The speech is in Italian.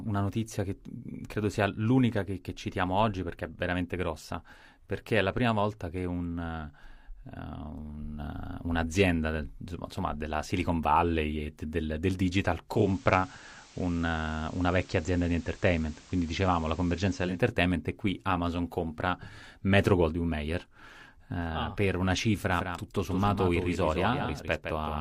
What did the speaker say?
una, notizia che mm, credo sia l'unica che, che, citiamo oggi perché è veramente grossa, perché è la prima volta che un... Uh, eh, un, un'azienda del, insomma, della Silicon Valley e del, del digital compra una, eh, una vecchia azienda di entertainment. Quindi dicevamo la convergenza dell'entertainment e qui Amazon compra Metro Goldwyn Mayer. Eh, ah. Per una cifra tutto sommato irrisoria rispetto a,